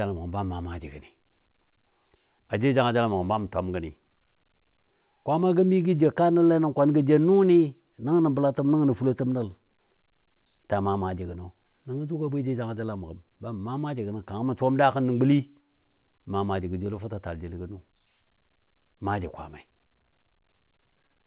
jəl mə gəm ba mə maaji gənɨ, a jou janga jəl mə gəm ba mə ba mə twam gənɨ. Kwaamagɔ mi gə jou kaa nəlle nə kwan, gə jou nʊnɨ nəngnə balatəm nəngnɔ fulotəm nəl ta maa maaji gənɔ. Nəngɔ jʊgɔ a bwɨ a jou janga jel a mə gəmi ba mə maa maaji gənɔ kanga mə suwam dakən nən guli n maa maajigɔ joulo fʊtə taal jeli nʊ maaji Kwaamai.